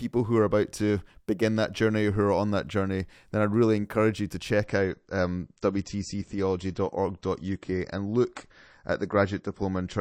people who are about to begin that journey or who are on that journey, then I'd really encourage you to check out um, wtctheology.org.uk and look at the graduate diploma in church